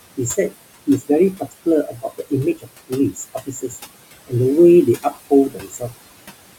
he said he is very particular about the image of police officers and the way they uphold themselves